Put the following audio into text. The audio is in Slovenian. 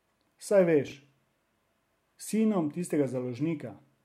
Saj veš, s sinom tistega založnika.